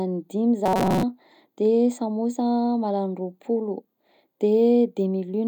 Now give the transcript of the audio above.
dimy zaho a, de samôsa a mahalany roapolo, de demi-lune